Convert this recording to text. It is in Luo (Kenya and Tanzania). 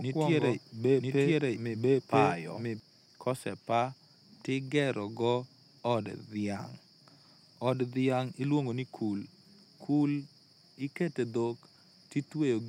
mokuongo nitiere bepe mipayo, kosepa tigero go od dhiang', od dhiang' iluongo ni kul. Kul ikete dhok to itweyogie